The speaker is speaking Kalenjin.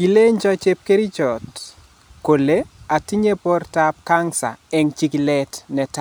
Kilenjoo chepkerichot kolee atinyei bortaab kansa eng chigileet ne